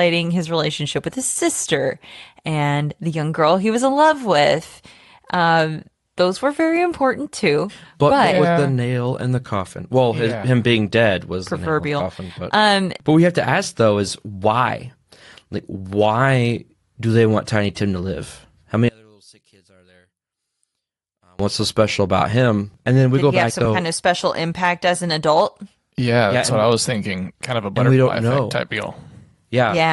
highlighting his relationship with his sister and the young girl he was in love with. Um, those were very important too. But, but with yeah. the nail in the coffin? Well, his, yeah. him being dead was proverbial. coffin, but, um, but we have to ask though is why? Like, why do they want Tiny Tim to live? How many other little sick kids are there? Um, what's so special about him? And then we go back. Have some though, kind of special impact as an adult. Yeah, that's yeah, what I was thinking. Kind of a butterfly effect type deal. Yeah. Yeah.